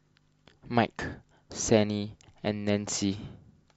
Mike Sannie and Nancy